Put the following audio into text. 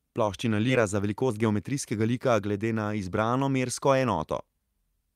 Ploščina mera za velikost geometrijskega lika glede na izbrano mersko enoto.